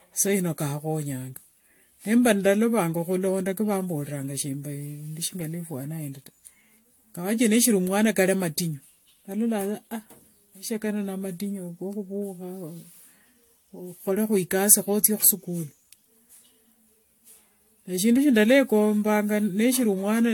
esaino khakhonyanga, nemba ndalovanga khulonda kavamboreranga shindi ngilwa fwana endi taa, ingawaje nishiri mwana kari matinyu, ndalolanga saa aahh khuvukha okhorekho ikasi khothie, eshindu shiandalekombanga nishiri mwana